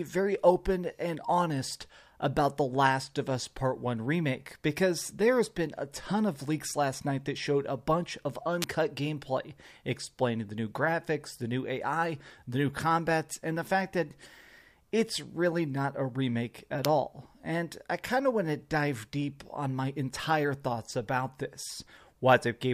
very open and honest about The Last of Us Part 1 remake because there has been a ton of leaks last night that showed a bunch of uncut gameplay explaining the new graphics, the new AI, the new combats, and the fact that it's really not a remake at all. And I kind of want to dive deep on my entire thoughts about this. What's up